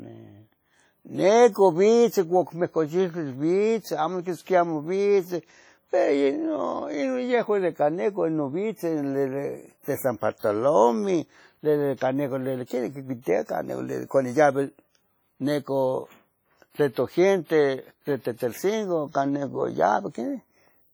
ne con vich ocmegogeel vich, amo queh isquia amo victzeh pero yeh non yehuan de Ceneco no victzeh de San Bartolomeh, de ne Ceneco tlenoh quicuitiaca cauli yave neco tlen togente de Teltelcingo cane voyavic quen,